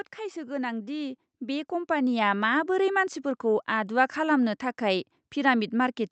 खायसो गोनां दि बे कम्पानिया माबोरै मानसिफोरखौ आदुवा खालामनो थाखाय पिरामिड मार्केटिंखौ